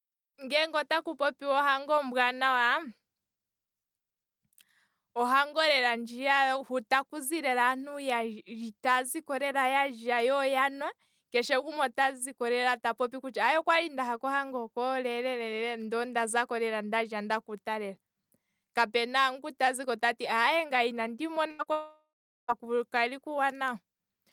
Ngeenge otaku popiwa ohango ombwaanawa, otaku popiwa hoka aantu taziko lela yalya yo oyanwa keshe gumwe otaziko lela tati ondalya ndakuta lela, kapuna ngoka ta ziko tati aye kwali kuuwanawa,